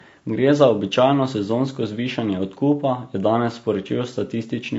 Gre za običajno sezonsko zvišanje odkupa, je danes sporočil statistični